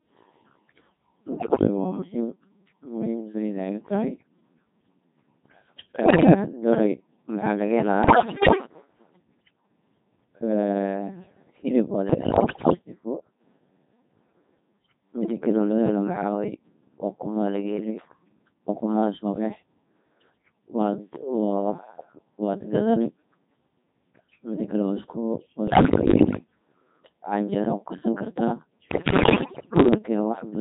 Doorey waa muhiim sait ayeey tahay waxaa laga helaa hilib mida kale waxaa waye ukuma ayaa laga heli ukumahaas waad gadani waa isku daweyni canjera ayaa ku karsani kartaa in ladaqdo waay fican tahay